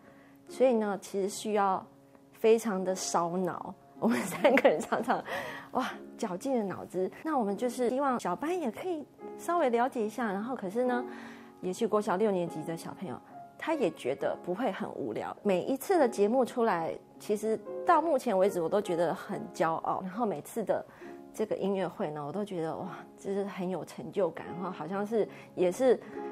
所以呢，其实需要非常的烧脑。我们三个人常常，哇，绞尽了脑子。那我们就是希望小班也可以稍微了解一下。然后，可是呢，也许国小六年级的小朋友，他也觉得不会很无聊。每一次的节目出来，其实到目前为止，我都觉得很骄傲。然后每次的这个音乐会呢，我都觉得哇，就是很有成就感，然后好像是也是。